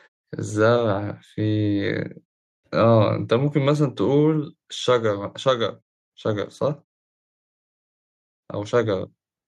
الزرع في اه انت ممكن مثلا تقول شجر شجر شجر صح او شجر